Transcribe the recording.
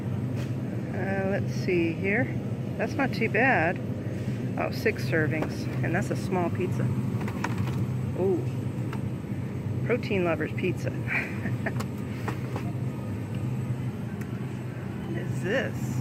uh, let's see here. That's not too bad. Oh, six servings, and that's a small pizza. Ooh. Protein lovers pizza. what is this?